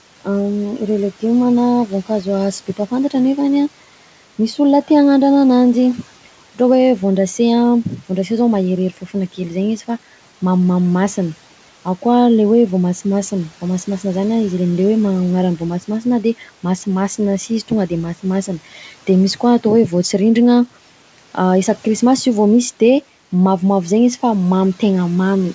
Ireo legioma na voankazo tsy be mpafantatra nefany an, misy olona te hanandrana ananjy, ohatra hoe voandrafia, vaondrafia zao mahery fofona kely izy fa: mamimamy masina, ao koa le hoe: voamasimasina zany izy le amin'ny le hoe: anarany voamasimasina de masimasina si izy tonga de masimasina, de misy koa ny ato hoe voasirindrina isaky krisimasy izy io vao misy de mavomavo zegny izy fa mamy tegna mamy.